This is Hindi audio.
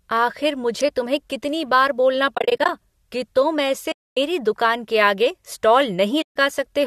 आख़िर मुझे तुम्हें कितनी बार बोलना पड़ेगा कि तुम ऐसे मेरी दुकान के आगे स्टॉल नहीं लगा सकते